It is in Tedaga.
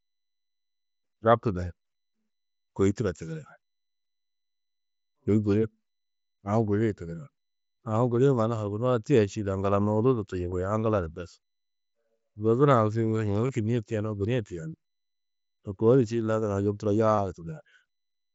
zaptudu ni kôi turo tigiri, kôi gudi aũ gudii tigiri. Aũ gudi-ĩ mannu horkusu-ã tiye čîidi aŋgala nuudu du tuyubi, aŋgala du bes zo duna-ã tuyubi yunu kînniĩ tiyenoo gudi-ĩ tiyenú, to koo di tîyiidi lanurã yum turo yaaru tided.